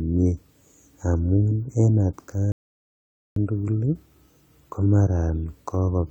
komie amun en atkan tugul komaran